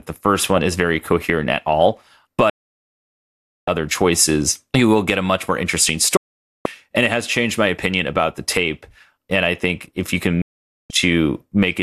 that the first one is very coherent at all. But other choices, you will get a much more interesting story. And it has changed my opinion about the tape. And I think if you can to make